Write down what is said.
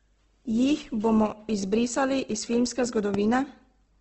Jih bomo izbrisali iz filmske zgodovine?